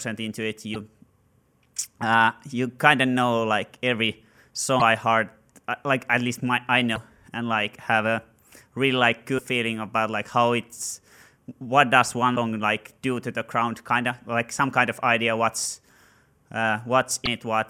into it, you uh, you kind of know like every song by heart. Uh, like at least my I know and like have a really like good feeling about like how it's what does one song like do to the crowd? Kind of like some kind of idea what's uh, what's it,